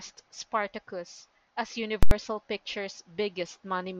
"Spartacus" as Universal Pictures' biggest